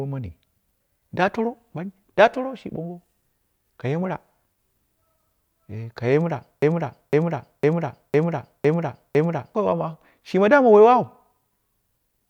womani, da toro banje, da toro shi ɓowo kaye mɨra, eh kaye mɨra, kobou ma. Shi woi damaya rau,